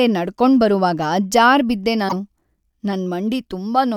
ನಡ್ಕೊಂಡ್‌ ಬರುವಾಗ ಜಾರ್‌ಬಿದ್ದೆ ನಾನು. ನನ್ ಮಂಡಿ ತುಂಬಾ